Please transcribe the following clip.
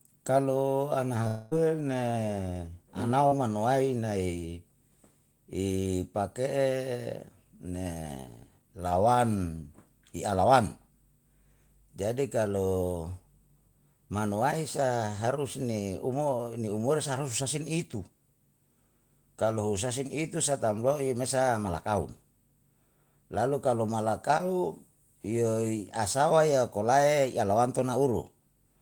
Kalu ana hatue me, anao manuwai nai i pake'e lawan, i a lawan, jadi kalu manuwai sa harus ni umo ni umure saharus sa sen itu, kalu sa sen itu sa tambo'i me sa malakau. Lalu kalu malakau iyo i asawa yao kolae yalawan to na uru,